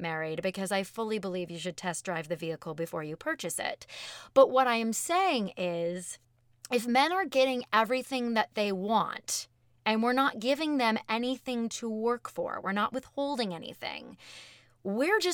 married because I fully believe you should test drive the vehicle before you purchase it. But what I am saying is if men are getting everything that they want, and we're not giving them anything to work for. We're not withholding anything we're just